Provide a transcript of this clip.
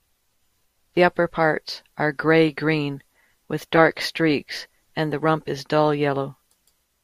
The upperparts are grey-green with dark streaks and the rump is dull yellow.